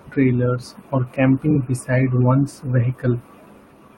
trailers or camping beside ones vehicle.